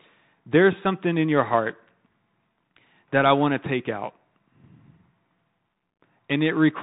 there's something in your heart that I want to take out. And it